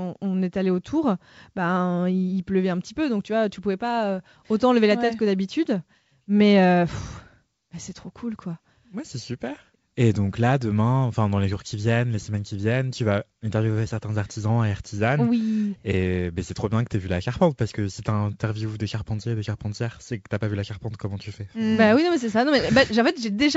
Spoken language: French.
on est allé autour ben il pleuvait un petit peu donc tu vois tu pouvais pas euh, autant lever la tête que d'habitude mais euh, ben, c'est trop cool quoi Ouais, c'est super. Et donc là, demain, enfin dans les jours qui viennent, les semaines qui viennent, tu vas interviewer certains artisans et artisanes. Oui. Et ben, c'est trop bien que tu aies vu la charpente parce que si un des charpentiers et des charpentières, c'est que t'as pas vu la charpente, comment tu fais mmh. Bah oui, mais c'est ça. Non, mais, bah, en fait, j'ai déjà